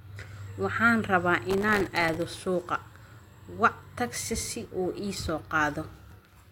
Waxaan rabaa inaan aado suuqa, wac tagsi si uu ii soo qaado